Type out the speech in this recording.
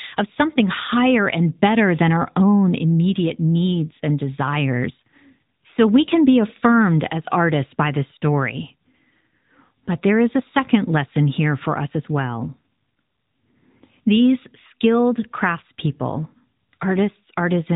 of something higher and better than our own immediate needs and desires. So we can be affirmed as artists by this story. But there is a second lesson here for us as well. These skilled craftspeople, artists,